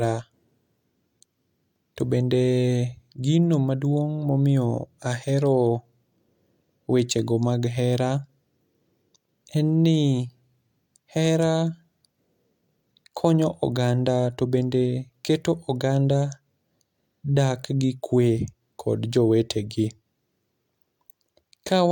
To bende gino maduong' ma omiyo ahero wechego mag hera, en ni hera konyo oganda to bende keto oganda dak gi kwe kod jowetegi. Ka